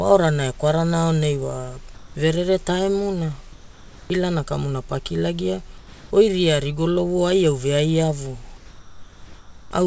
orana e kwarana aonai wa verere taimuna. Kilana kamuna pa kilagia wa, oi ria rigolo voo ai au veai avu.